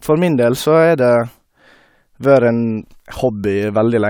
For min del så er det vør en hobby veldig